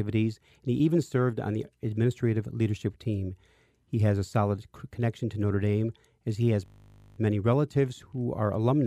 activities, and he even served on the administrative leadership team. He has a solid connection to Notre Dame as he has many relatives who are alumni